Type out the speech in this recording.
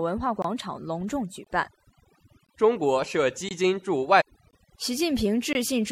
文化广场隆重举办。中国设基金助外习近平致信